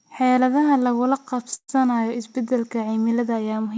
Xeeladaha lagula qabsanayo isbeddelka cimilada ayaa